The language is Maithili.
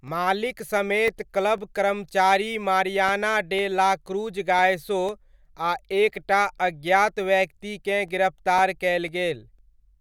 मालिक समेत क्लब कर्मचारी Mariana de la Cruz Gayoso आ एक टा अज्ञात व्यक्तिकेँ गिरफ्तार कयल गेल।